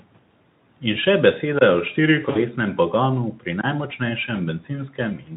In še beseda o štirikolesnem pogonu pri najmočnejšem bencinskem in